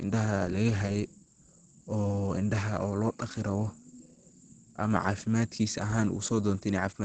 indaxa lagaxayee, o indaxa lodagirawoo, ama cafimadhkisa axan u sodonte ini cafimadh